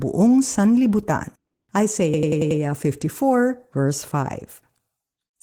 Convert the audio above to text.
buong sanlibutan. Isaiah 54 verse 5